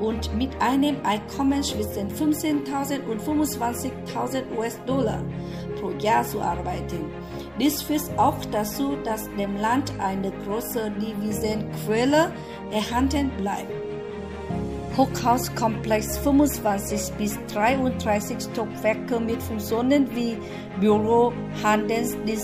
und mit einem Einkommen zwischen 15.000 und 25.000 US-Dollar pro Jahr zu arbeiten. Dies führt auch dazu, dass dem Land eine große Dividendenquelle erhalten bleibt. Hochhauskomplex 25 bis 33 Stockwerke mit Funktionen wie Büro,